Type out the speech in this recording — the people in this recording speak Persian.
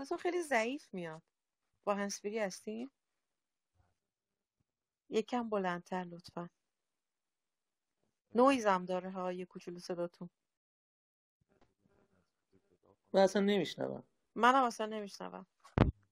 خیلی ضعیف میاد با هستین یکم بلندتر لطفا نویزم داره ها یه کوچولو صداتون من اصلا نمیشنوم منم اصلا نمیشنوم